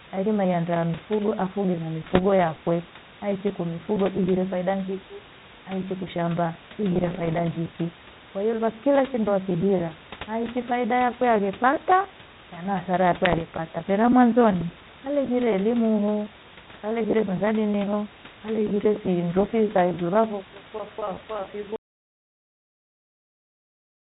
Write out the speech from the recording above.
ahirima iandaa mifugo na afuge mifugo yakwe aichi ku mifugho ighire faida njiki na aichi ku shamba ina faida chiki. Kwa hiyo amba kila kindo akihira aichi faida yakwe aghepata kana hasara yakwe aghepata. Mira mwanzoni haleghire elimuhu halegire mathageniho halegire findo saiglomakuku makuku fwafwa fivona